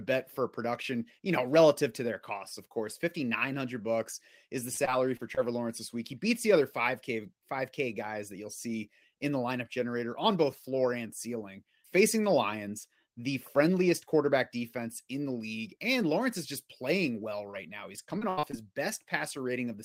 bet for production, you know, relative to their costs, of course. 5900 bucks is the salary for Trevor Lawrence this week. He beats the other 5K 5K guys that you'll see in the lineup generator on both floor and ceiling. Facing the Lions, the friendliest quarterback defense in the league. And Lawrence is just playing well right now. He's coming off his best passer rating of the